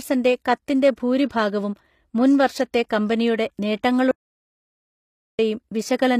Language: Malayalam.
കത്തിൻ്റെ ഭൂരിഭാഗവും മുൻ വർഷത്തെ കമ്പനിയുടെ നേട്ടങ്ങളുടെയും നഷ്ടങ്ങളുടെയും വിശകലനമാണ്.